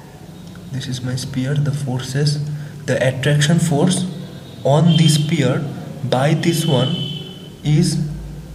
this is my sphere the forces the attraction force on this sphere by this one is